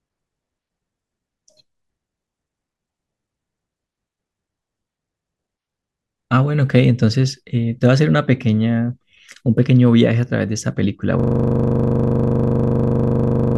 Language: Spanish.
Ah, bueno, ok. Entonces eh, te voy a hacer una pequeña, un pequeño viaje a través de esta película.